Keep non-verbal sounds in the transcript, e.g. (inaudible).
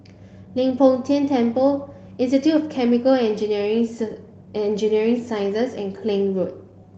Leng Poh Tian Temple Institute of Chemical and Engineering (unintelligible) Engineering Sciences and Klang Road